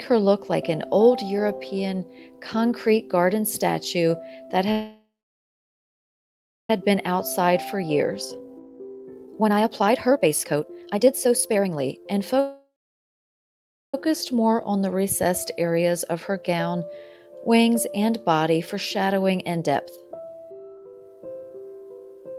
her look like an old European concrete garden statue that had been outside for years. When I applied her base coat, I did so sparingly and focused more on the recessed areas of her gown, wings, and body for shadowing and depth.